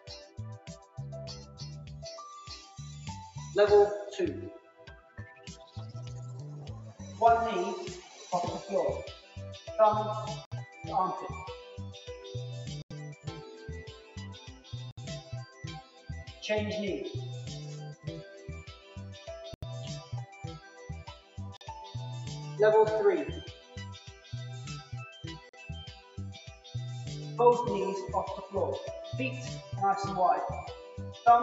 Level 2. One knee off the floor, thumb to armpit. Change knee. Level 3. both knees off the floor. Feet nice and wide. Thumbs